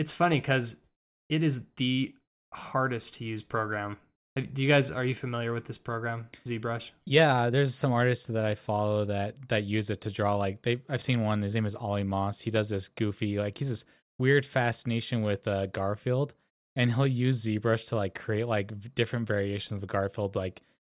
it's funny because it is the hardest to use program do you guys are you familiar with this program, ZBrush? Yeah, there's some artists that I follow that that use it to draw. Like they, I've seen one. His name is Ollie Moss. He does this goofy, like he's this weird fascination with uh, Garfield, and he'll use ZBrush to like create like different variations of Garfield, like